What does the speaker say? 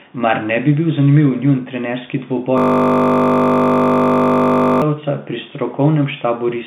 Mar ne bi bil zanimiv njun trenerski dvoboj sodelavca pri strokovnem štabu